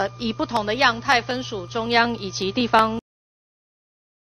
以不同的样态分属中央以及地方